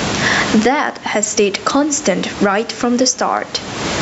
that has stayed constant right from the start